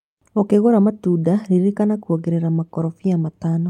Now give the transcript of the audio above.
Ũkigũra matunda ririkana kuongerera makorobia matano.